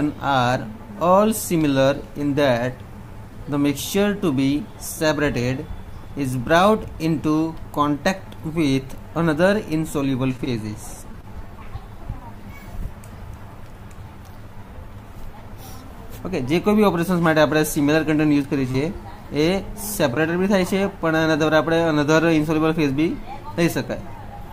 are all similar in that the mixture to be separated is brought into contact with another insoluble phases. Okay જે કોઈ બી operations માટે આપણે similar content use કરીએ છીએ એ separator બી થાય છે પણ એના દ્વારા આપણે અનધર ઇન્સોલ્યુબલ ફેઝ બી લઈ શકાય